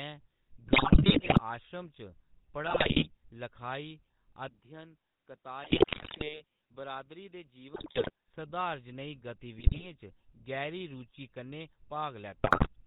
गांधी दे आश्रम च पढ़ाई-लखाई, अध्ययन, कताई ते बिरादरी दे जीवन च सधार जनेही गतिविधियें च गैह्‌री रुचि कन्नै भाग लैता।